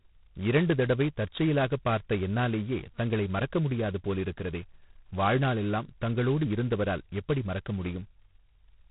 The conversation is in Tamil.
இரண்டு தடவை தற்செயலாகப் பார்த்த என்னாலேயே தங்களை மறக்கமுடியாது போலிருக்கிறதே வாழ்நாளெல்லாம் தங்களோடு இருந்தவரால் எப்படி மறக்கமுடியும்.